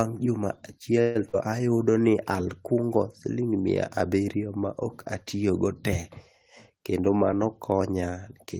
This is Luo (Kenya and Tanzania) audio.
bang' juma achiel to ayudo ni al kungo siling' mia abiriyo ma ok atiyogo te. Kendo mano konya nikech